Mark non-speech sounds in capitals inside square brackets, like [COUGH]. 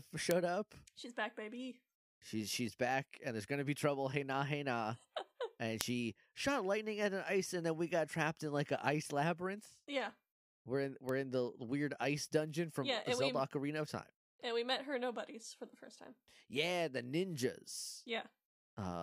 [LAUGHS] showed up. She's back, baby. She's she's back, and there's gonna be trouble. Hey nah, hey nah. [LAUGHS] and she shot lightning at an ice, and then we got trapped in like an ice labyrinth. Yeah. We're in we're in the weird ice dungeon from yeah, Zelda we, Ocarina of Time. And we met her nobodies for the first time. Yeah, the ninjas. Yeah. Uh,